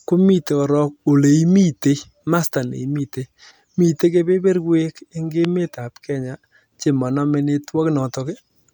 komitei korik oleimitei kamasta neimite mite kebeberwek eng emet ap Kenya chemaname network notok